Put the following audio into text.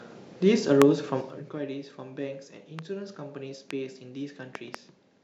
these arose from inquiries from banks and insurance companies based in these countries